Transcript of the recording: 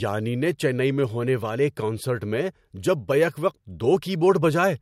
یانی نے چنئی میں ہونے والے ایک کنسرٹ میں جب بیک وقت دو کی بورڈ بجائے